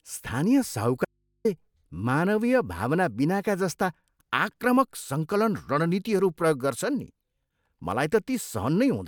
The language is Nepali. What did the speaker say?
स्थानीय साहूकारहरूले मानवीय भावना बिनाका जस्ता आक्रामक सङ्कलन रणनीतिहरू प्रयोग गर्छन् नि मलाई त ती सहन नै